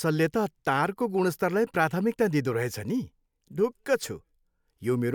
पसलले तारको गुणस्तरलाई प्राथमिकता दिँदो रहेछ नि। ढुक्क छु। यो मेरो